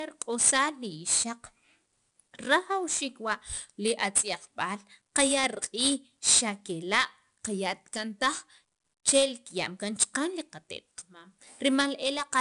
riq'osaal li ixaq rajawxiik b'la' li atz'yaqb'al qaya' riq'iij xa' kela' qaya't kaan taj chel kiya'am kaan chaqan li qate't qamam rimal ela'